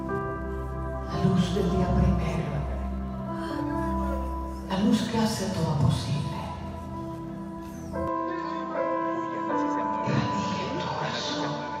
La luz del día primero. La luz que hace todo posible.